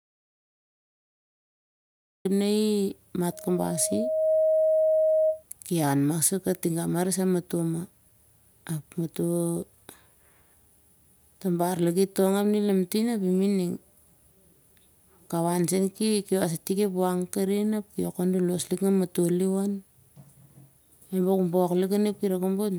ap nah i mat kabas i. ki han mah su katigau arisam matol mazh. ap matoh tabar liki tong ap na i lamtin ap imining. e kawan sen ki kios itik ep wang karin ap kiwok kon lolosh lik ngamatol on, i bokbok lik on ep kirai kobot